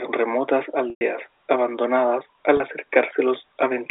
remotas aldeas abandonadas al acercarse los aventureros